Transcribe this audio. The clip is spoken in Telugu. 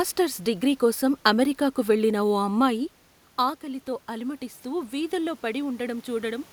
మాస్టర్స్ డిగ్రీ కోసం అమెరికాకు వెళ్లిన ఓ అమ్మాయి ఆకలితో అలమటిస్తూ వీధుల్లో పడి ఉండడం చూడడం